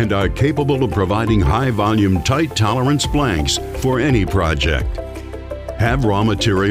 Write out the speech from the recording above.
and are capable of providing high volume tight tolerance blanks for any project. Have raw material